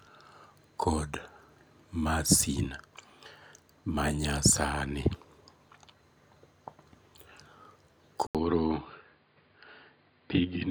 kod masin manyasani koro pigni